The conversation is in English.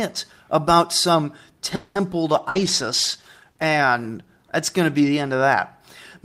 bit about some temple to Isis and that's going to be the end of that.